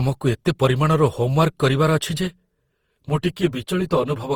ଆମକୁ ଏତେ ପରିମାଣର ହୋମ୍‌ୱାର୍କ କରିବାର ଅଛି ଯେ ମୁଁ ଟିକିଏ ବିଚଳିତ ଅନୁଭବ